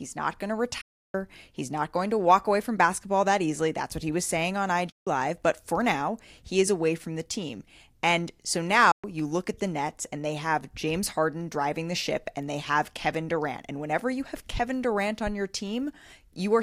he's not going to retire, he's not going to walk away from basketball that easily. That's what he was saying on IG Live. But for now, he is away from the team. And so now you look at the Nets and they have James Harden driving the ship and they have Kevin Durant. And whenever you have Kevin Durant on your team, you are